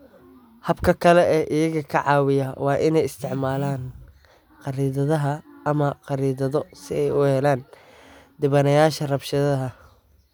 Habka kale ee iyaga ka caawiya waa inay isticmaalaan Khariidadaha ama 'Khariidado' si ay u helaan dhibanayaasha rabshadaha.